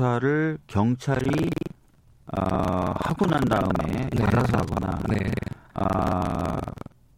수사를 경찰이 어, 하고 난 다음에 네. 받아서 하거나 네. 어,